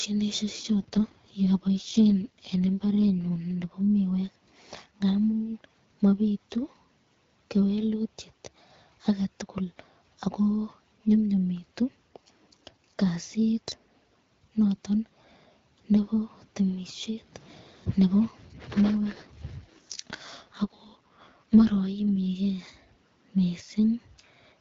mashinishek choton yeabaisyen eng imbarenyun nebo miwek, ngamun mabitu kewelutyet aketukul ako nyumnyumitu kasit noton nebo temisyet nebo miwek, ako meraimiken mising